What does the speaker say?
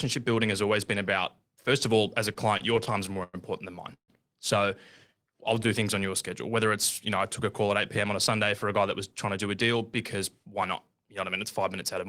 building has always been about, first of all, as a client, your time is more important than mine. So I'll do things on your schedule. Whether it's, you know, I took a call at 8 p.m. on a Sunday for a guy that was trying to do a deal because why not? You know what I mean? It's five minutes out of